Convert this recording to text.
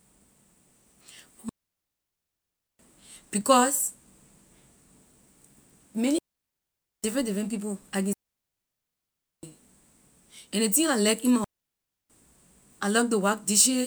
but because many different different people I can me and ley thing I like in my I like to wash dishes